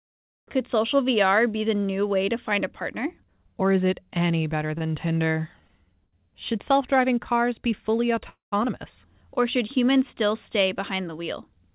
Could social VR be the new way to find a partner? Or is it any better than Tinder? Should self driving cars be fully autonomous? Or should humans still stay behind the wheel?